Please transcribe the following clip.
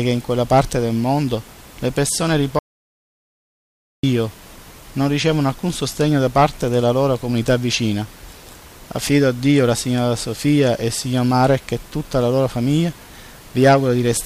che in quella parte del mondo le persone ripongano Dio non ricevono alcun sostegno da parte della loro comunità vicina. Affido a Dio la signora Sofia e il signor Marek e tutta la loro famiglia. Vi auguro di restare